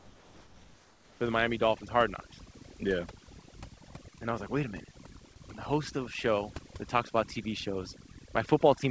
for the Miami Dolphins Hard Knocks. Yeah. And I was like, wait a minute. I'm the host of a show that talks about TV shows. My football team's